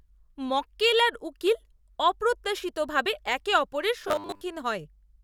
মক্কেল আর উকিল অপ্রত্যাশিতভাবে একে অপরের সম্মুখীন হয়।